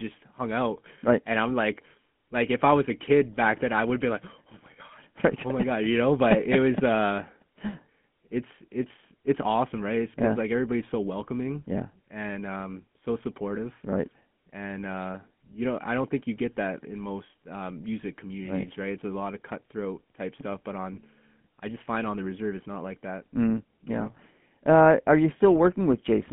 just hung out, right? And I'm like, like if I was a kid back then, I would be like, oh my god, right. oh my god, you know. But it was uh, it's it's it's awesome, right? It's because yeah. like everybody's so welcoming, yeah, and um, so supportive, right? And uh, you know, I don't think you get that in most um, music communities, right. right. It's a lot of cutthroat type stuff, but on I just find on the reserve it's not like that. Mm, yeah. uh, are you still working with Jason